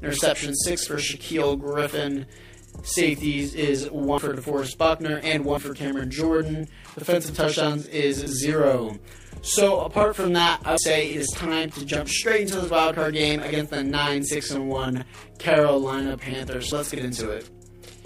interception, 6 for Shaquill Griffin. Safeties is one for DeForest Buckner and one for Cameron Jordan. Defensive touchdowns is zero. So apart from that, I would say it is time to jump straight into this wild card game against the 9 6 and 1 Carolina Panthers. So let's get into it.